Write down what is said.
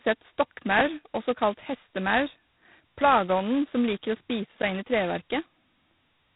sett stokkmaur , også kalt hestemaur, plageånden som liker å spise seg inn i treverket?